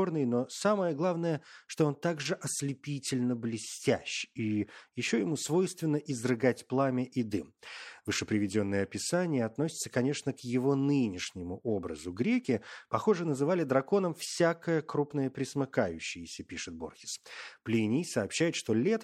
но самое главное, что он также ослепительно блестящ. И еще ему свойственно изрыгать пламя и дым. Вышеприведенное описание относится, конечно, к его нынешнему образу. Греки, похоже, называли драконом всякое крупное присмыкающееся, пишет Борхес Плиний сообщает, что летом